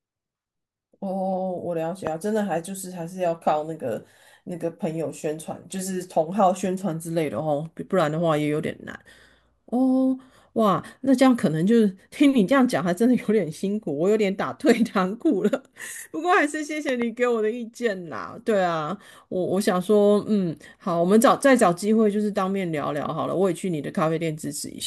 哦，我了解啊，真的还就是还是要靠那个那个朋友宣传，就是同号宣传之类的哦，不然的话也有点难。哦，哇，那这样可能就是听你这样讲，还真的有点辛苦，我有点打退堂鼓了。不过还是谢谢你给我的意见啦。对啊，我我想说，嗯，好，我们找再找机会就是当面聊聊好了。我也去你的咖啡店支持一